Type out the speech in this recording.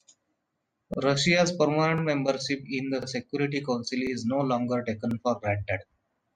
Russia's permanent membership in the Security Council is no longer taken for granted.